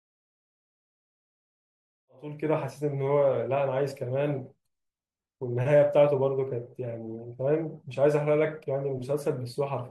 أنا اللي هو فاهم خلصته على طول كده حسيت إن هو لا أنا عايز كمان والنهاية بتاعته برضه كانت يعني فاهم مش عايز أحرق لك يعني المسلسل بس هو حرفيا